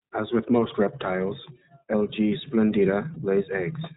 As with most reptiles, "L. g. splendida" lays eggs.